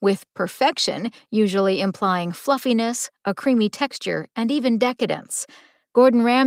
with perfection usually implying fluffiness, a creamy texture, and even decadence. Gordon Ramsay,